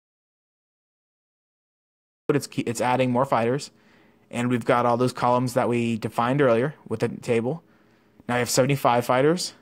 it's, it's adding more fighters. And we've got all those columns that we defined earlier with the table. Now we have 75 fighters.